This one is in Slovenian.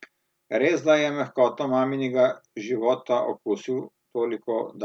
Resda je mehkoto maminega života okusil toliko